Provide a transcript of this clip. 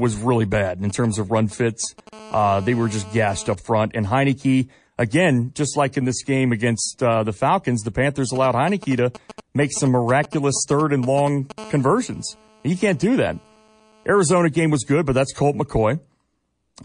was really bad in terms of run fits. Uh, they were just gashed up front. And Heinicke, again, just like in this game against uh, the Falcons, the Panthers allowed Heinicke to make some miraculous third and long conversions. He you can't do that. Arizona game was good, but that's Colt McCoy.